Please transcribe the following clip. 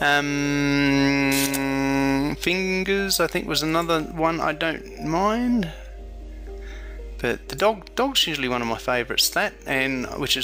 Um, fingers, I think, was another one I don't mind. But the dog, dog's usually one of my favourites. That, and which